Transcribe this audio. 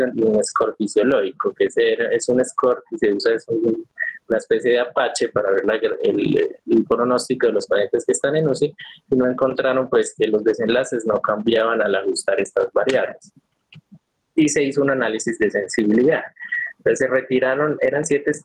y un score fisiológico, que es, es un score que se usa, es una especie de apache para ver el, pronóstico de los pacientes que están en UCI y no encontraron pues que los desenlaces no cambiaban al ajustar estas variables. Y se hizo un análisis de sensibilidad. Entonces se retiraron, eran siete